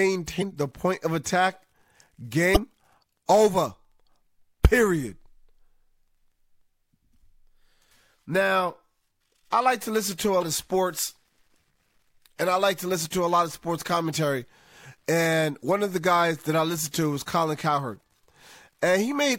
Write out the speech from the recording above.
maintain the point of attack, game over. Period. Now, I like to listen to of sports and I like to listen to a lot of sports commentary. And one of the guys that I listened to was Colin Cowherd. And he made